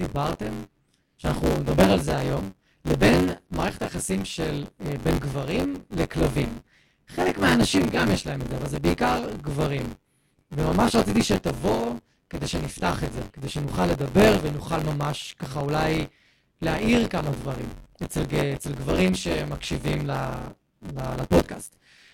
דיברתם, שאנחנו נדבר על זה היום, לבין מערכת היחסים של אה, בין גברים לכלבים. חלק מהאנשים גם יש להם את זה, אבל זה בעיקר גברים. וממש רציתי שתבוא כדי שנפתח את זה, כדי שנוכל לדבר ונוכל ממש ככה אולי להעיר כמה דברים. אצל, אצל גברים שמקשיבים ל, ל, לפודקאסט.